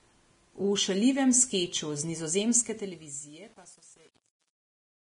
V šaljivem skeču z nizozemske televizije pa so se iz njega